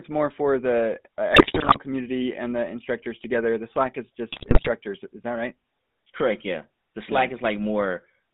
more for the uh, external community and the instructors together. The Slack is just instructors. Is that right? Correct. Yeah. The Slack yeah. is like more